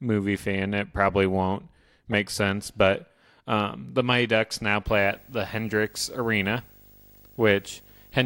movie fan, it probably won't make sense. But um, the Mighty Ducks now play at the Hendrix Arena, which